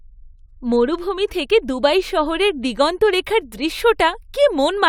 মরুভূমি থেকে দুবাই শহরের দিগন্তরেখার দৃশ্যটা কী মন